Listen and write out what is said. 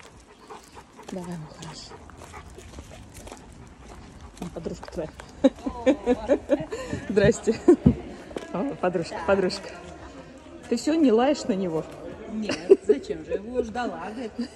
Давай, мой ну, хороший. Ну, подружка твоя. Здрасте. О, подружка, подружка. Ты все не лаешь на него? Нет, зачем же? Я его ждала,